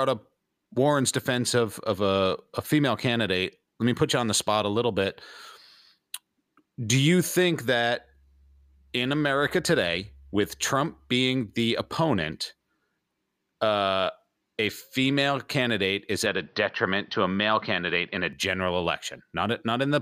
up Warren's defense of of a, a female candidate, let me put you on the spot a little bit. Do you think that in America today, with Trump being the opponent, uh, a female candidate is at a detriment to a male candidate in a general election. Not a, not in the